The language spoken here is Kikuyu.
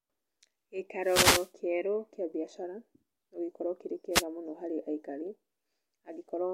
Gĩikaro kĩerũ kĩa biacara no gĩkorwo kĩ kĩega mũno harĩ aikari, angĩkorwo